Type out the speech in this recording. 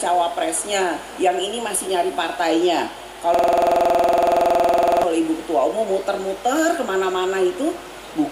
cawapresnya yang ini masih nyari partainya kalau oleh ibu ketua umum muter-muter kemana-mana itu